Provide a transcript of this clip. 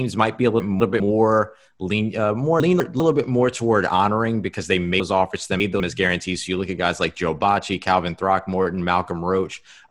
teams might be a little bit more lean, uh, more lean a little bit more toward honoring because they made those offers to them as guarantees. So you look at guys like Joe Bachie, Calvin Throckmorton, Malcolm Roach.